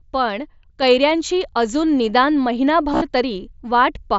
पण कैऱ्यांची अजून निदान महिनाभर तरी वाट